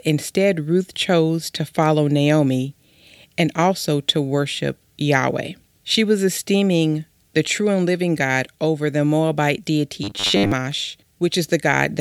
instead Ruth chose to follow Naomi and also to worship Yahweh. She was esteeming the true and living God over the Moabite deity Chemosh, which is the God